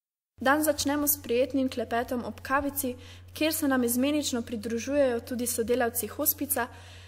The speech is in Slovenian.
Dan začnemo s prijetnim klepetom ob kavici, kjer se nam izmenično pridružujejo tudi sodelavci hospica,